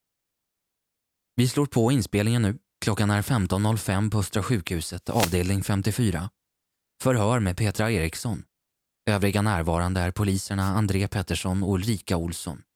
Vi slår på inspelningen nu. Klockan är 15.05 på Östra sjukhuset, avdelning 54. Förhör med Petra Eriksson. Övriga närvarande är poliserna André Pettersson och Ulrika Olsson